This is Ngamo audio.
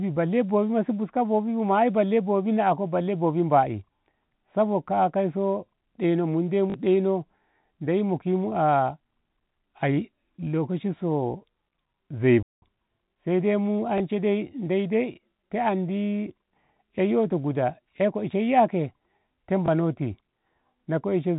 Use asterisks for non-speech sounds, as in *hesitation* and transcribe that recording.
balle bobi ma si buska balle bobi nako balle bobi ba. i sabok ka. a kaiso ɗeino muni dai mu ɗeino ndeyi a mokimu *hesitation* lokoci so zai sai dai mu anshe dai ndeyi dai ta andi ei ƙoto guda ei ko ishi yiya ke te manoti na ko ishe